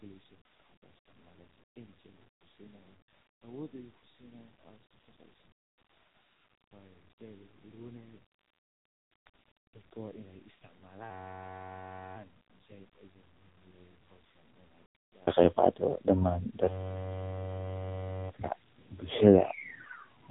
galeyso awood ayuu kusiina sait ayuu muhiim uyahay in laga qeeb qaato sait ayuu ufican